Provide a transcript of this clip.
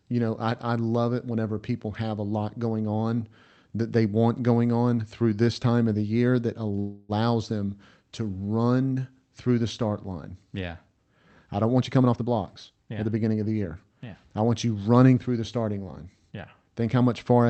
you know, I I love it whenever people have a lot going on that they want going on through this time of the year that allows them to run through the start line. Yeah, I don't want you coming off the blocks yeah. at the beginning of the year. Yeah, I want you running through the starting line. Think how much far